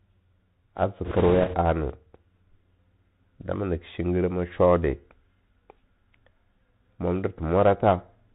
a zekerweya ana dama na ka shinggirehma shode, mwandertha mwaratha